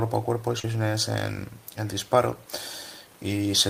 grupo a cuerpo y 6 unidades en disparo. Y se